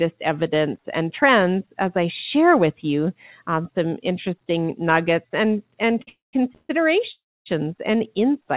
evidence and trends as I share with you um, some interesting nuggets and, and considerations and